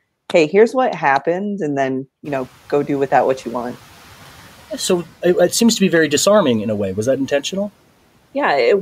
hey, here's what happened. And then, you know, go do with that what you want. Yeah. So it, it seems to be very disarming in a way. Was that intentional? Yeah, it